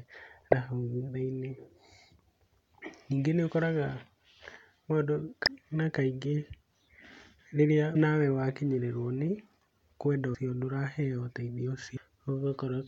nahau thutha-inĩ, ningĩ nĩ ũkoraga na kaingĩ rĩrĩa nawe wakinyĩrĩrwo nĩ kwenda ũcio ndũraheo ũteithio ũcio ũgakora